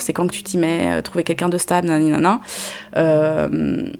c'est quand que tu t'y mets, trouver quelqu'un de stable, nanana.